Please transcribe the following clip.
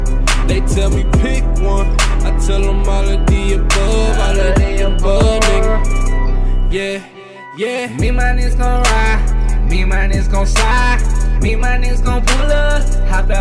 They tell me pick one. I tell them all of the above, all of the above, nigga. Yeah, yeah. Me, my niggas gon' ride. Me, my niggas gon' slide. Me, my niggas gon' pull up. Hop